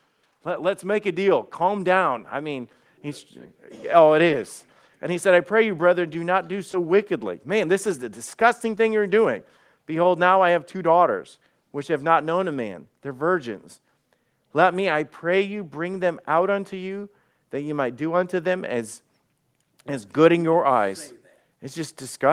let, us make a deal. Calm down. I mean, he's, oh, it is. And he said, I pray you, brethren, do not do so wickedly. Man, this is the disgusting thing you're doing. Behold, now I have two daughters, which have not known a man. They're virgins. Let me, I pray you, bring them out unto you that you might do unto them as, as good in your eyes. It's just